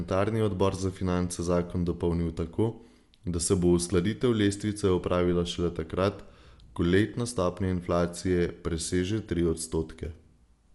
parlamentarni odbor za finance zakon dopolnil tako, da se bo uskladitev lestvice opravila šele takrat, ko letna stopnja inflacije preseže tri odstotke.